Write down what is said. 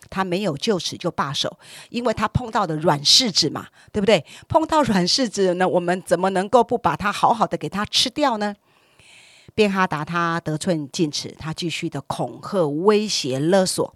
他没有就此就罢手，因为他碰到的软柿子嘛，对不对？碰到软柿子呢，我们怎么能够不把它好好的给它吃掉呢？便哈达他得寸进尺，他继续的恐吓、威胁、勒索。